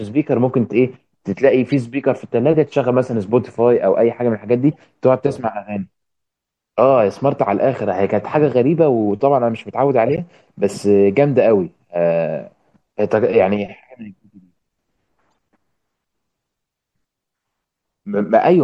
سبيكر ممكن ت- ايه تلاقي في سبيكر في الثلاجة تشغل مثلا سبوتيفاي او اي حاجة من الحاجات دي تقعد تسمع اغاني اه سمارت على الاخر هي كانت حاجة غريبة وطبعا انا مش متعود عليها بس آه، جامدة قوي آه، يعني ما ما- ايوه